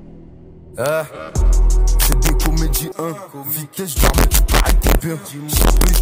Ah, c'est des comédies 1 hein. Vitesse, je l'armée, tu parais combien Shit peu, je